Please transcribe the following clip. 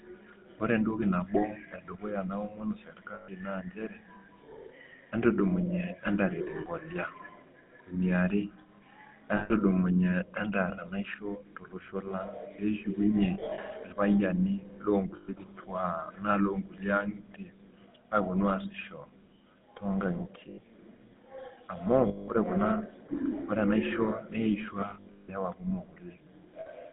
ore entoki, nabo edukuya nabo naomonu sirkali naa nchere, entudumunye entaret nkolia. eniare, entudumunye entaar enaisho tolosho lang peyie eshukunye ilpayiani loo nkulie kituak anaa loo nkulie angitie, aapuonu aasisho too nkajijik. amu ore Kuna ore enaisho .neishua ilewa kumok oleng.